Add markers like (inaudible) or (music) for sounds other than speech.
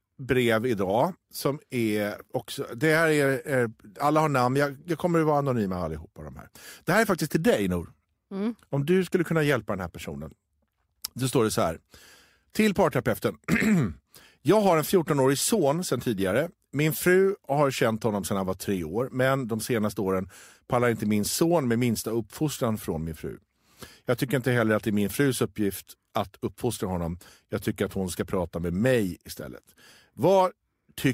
brev idag som är också, det här är, är alla har namn, jag, jag, kommer att vara anonyma allihopa de här. Det här är faktiskt till dig Nor. Mm. Om du skulle kunna hjälpa den här personen. Då står det så här. Till parterapeuten. (clears throat) jag har en 14-årig son sedan tidigare. Min fru har känt honom sedan han var tre år, men de senaste åren pallar inte min son med minsta uppfostran från min fru. Jag tycker inte heller att det är min frus uppgift att uppfostra honom. Jag tycker att hon ska prata med mig istället. Vad